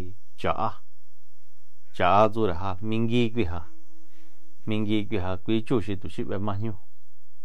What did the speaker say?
cha'áa cha'á tsure ja mingui kui ja- mingui kui ja kui chúu xi tuxi b'emá jnú